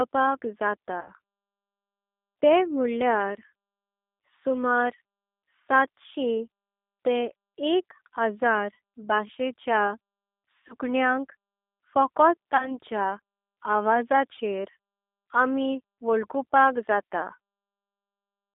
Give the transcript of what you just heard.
जातात ते म्हळ्यार। सुमार साठशी ते एक हजार भाषेच्या सुकण्याक। फकत तांच्या आवाजार आम्ही त्वल्लकुपाक जातात।